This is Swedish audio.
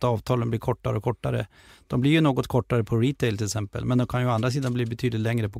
avtalen blir kortare och kortare. De blir ju något kortare på retail till exempel, men de kan ju å andra sidan bli betydligt längre på